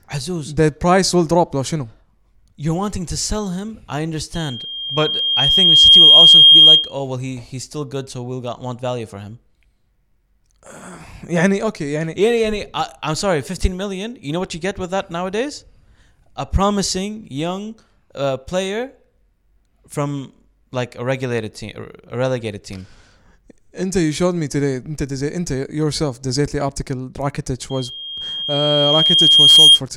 Azuz, the price will drop You know, You're wanting to sell him, I understand, but I think City will also be like, oh well, he he's still good, so we'll got, want value for him. يعني اوكي يعني يعني يعني I, I'm sorry 15 million you know what you get with that nowadays a promising young uh, player from like a regulated team, a relegated team. انت you showed me today انت انت yourself دزيت optical Rakitic was uh, Rakitic was sold for 10